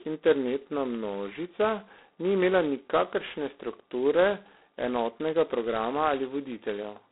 internetna množica ni imela nikakršne strukture, enotnega programa ali voditeljev.